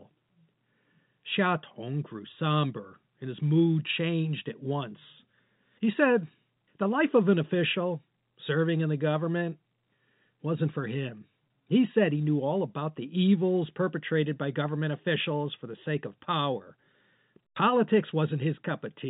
Xia Tong grew somber, and his mood changed at once. He said, The life of an official, serving in the government, wasn't for him. He said he knew all about the evils perpetrated by government officials for the sake of power. Politics wasn't his cup of